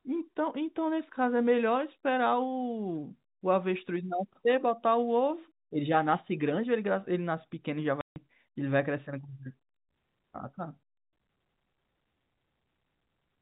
então, então nesse caso é melhor esperar o, o avestruz nascer, botar o ovo. Ele já nasce grande ou ele, gra- ele nasce pequeno e já vai. Ele vai crescendo. Ah, tá.